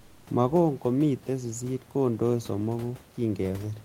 Mogon komitei sisit kondoe somok kingesir